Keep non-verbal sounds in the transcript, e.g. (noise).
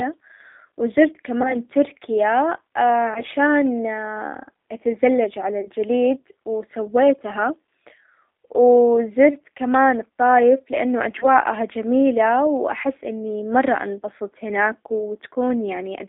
وزرت كمان تركيا (hesitation) عشان (hesitation) اتزلج على الجليد وسويتها، وزرت كمان الطايف لانه اجواءها جميلة واحس اني مرة انبسطت هناك، وتكون يعني